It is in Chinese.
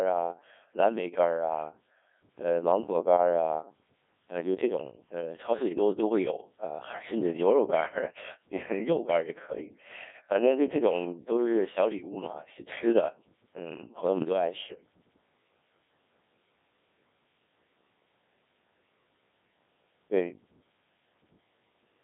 儿啊、蓝莓干儿啊、呃芒果干儿啊，呃就这种，呃超市里都都会有啊、还甚至牛肉干儿、肉干儿也可以，反正就这种都是小礼物嘛，是吃的，嗯，朋友们都爱吃。对，